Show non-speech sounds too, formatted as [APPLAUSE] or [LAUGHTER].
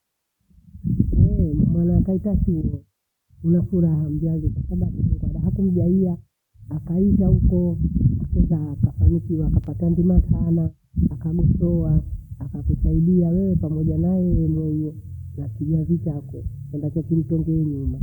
[NOISE] Ehee, mwana akaika shule ninafuraha mzazi kwasababu mungu adaha kumjaia akaitwa huko. Kutoka akafanikiwa akapata ndima sana, akanipea. Atatusaidia wewe pamoja nae yeye na kizazi chakwe, endapo tuitengee nyuma.